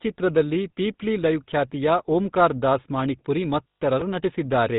ಚಿತ್ರದಲ್ಲಿ ಪೀಪ್ಲಿ ಲೈವ್ ಖ್ಯಾತಿಯ ಓಂಕಾರ್ ದಾಸ್ ಮಾಣಿಕ್ಪುರಿ ಮತ್ತಿತರರು ನಟಿಸಿದ್ದಾರೆ.